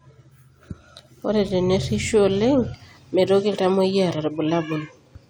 Ore tenerishu oleng meitoki iltamoyia aata irbulabol